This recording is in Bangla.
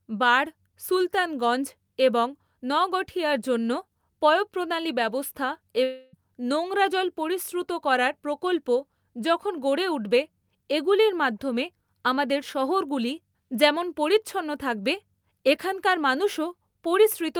বাড়, সুলতানগঞ্জ এবং নোগঠিয়ার জন্য পয়ঃপ্রণালী ব্যবস্থা নোংরা জল পরিশ্রুত করার প্রকল্প যখন গড়ে উঠবে, এগুলির মাধ্যমে আমাদের শহরগুলি যেমন পরিচ্ছন্ন থাকবে, এখানকার মানুষও পরিশ্রিত